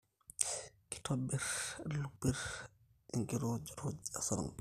Kitobir ilopir enkirujuruj esarngab